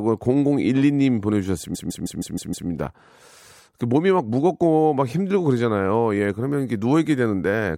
0012님 보내주셨습니다. 그 몸이 막 무겁고 막 힘들고 그러잖아요. 예, 그러면 이렇게 누워있게 되는데,